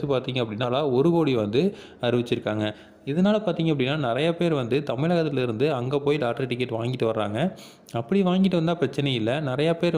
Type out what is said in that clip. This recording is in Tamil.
பார்த்திங்க அப்படின்னா தலா ஒரு கோடி வந்து அறிவிச்சிருக்காங்க இதனால் பார்த்திங்க அப்படின்னா நிறையா பேர் வந்து தமிழகத்திலேருந்து அங்கே போய் லாட்ரி டிக்கெட் வாங்கிட்டு வர்றாங்க அப்படி வாங்கிட்டு வந்தால் பிரச்சனை இல்லை நிறையா பேர்